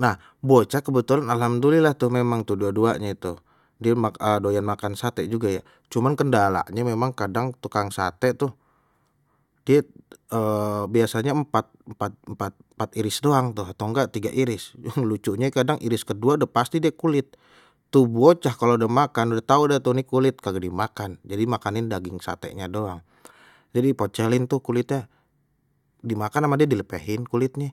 nah bocah kebetulan alhamdulillah tuh memang tuh dua-duanye tuh dia doyan makan sate juga ya cuman kendalanye memang kadang tukang sate tuh, die biasanye empat empat empat iris doang tuh atau enggak tiga iris yang lucunya kadang iris kedua udah pasti deh kulit, tuh bocah kalau udah makan udah tahu dah tahu nih kulit kagak di makan jadi makanin daging satenya doang jadi pocelin tuh kulitnye dimakan ama die dilepehin kulitnye.